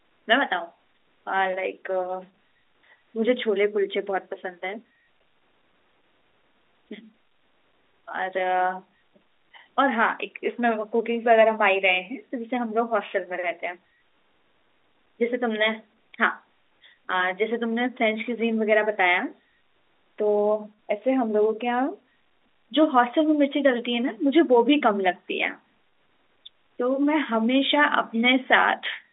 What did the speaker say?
मैं बताऊं लाइक मुझे छोले कुलचे बहुत पसंद है और अ, और हाँ एक इसमें कुकिंग वगैरह हम आ ही रहे हैं तो जैसे हम लोग हॉस्टल में रहते हैं जैसे तुमने हाँ अ, जैसे तुमने फ्रेंच क्यूजीन वगैरह बताया तो ऐसे हम लोगों के यहाँ जो हॉस्टल में मिर्ची डलती है ना मुझे वो भी कम लगती है तो मैं हमेशा अपने साथ